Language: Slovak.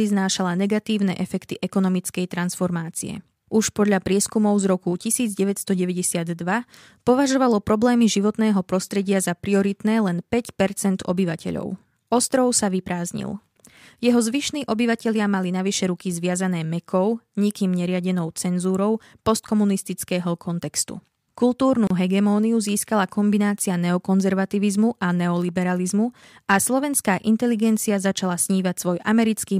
znášala negatívne efekty ekonomickej transformácie. Už podľa prieskumov z roku 1992 považovalo problémy životného prostredia za prioritné len 5 obyvateľov. Ostrov sa vyprázdnil. Jeho zvyšní obyvatelia mali navyše ruky zviazané mekou, nikým neriadenou cenzúrou postkomunistického kontextu. Kultúrnu hegemóniu získala kombinácia neokonzervativizmu a neoliberalizmu a slovenská inteligencia začala snívať svoj americký